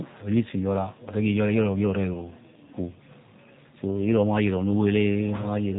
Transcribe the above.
oyebisiyora iyora ogi nerokhu so iromayere onu we re mayero